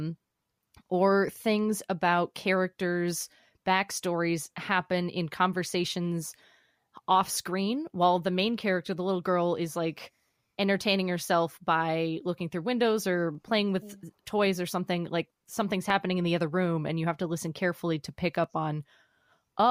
or things about characters backstories happen in conversations off screen while the main character the little girl is like entertaining herself by looking through windows or playing with mm. toys or something like something's happening in the other room and you have to listen carefully to pick up on